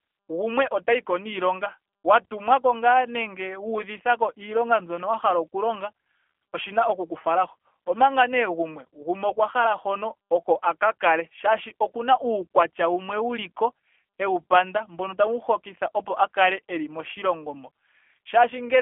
gumwe otayi ko niilonga. wa tumwa ko ngaa nenge wuudhithako iilonga mbyono wa hala okulonga. oshina oku ku fala ho. Omanga nee gumwe. gumwe okwa hala hono oko a ka kale shaashi okuna uukwatya wumwe wu liko ewu panda mboka tawu mu hokitha opo a kale eli moshilongo mo. Shaashi ngele